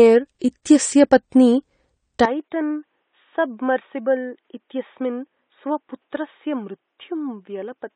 इत्यस्य पत्नी Titan submersible इत्यस्मिन् स्वपुत्रस्य मृत्युं व्यलपत्।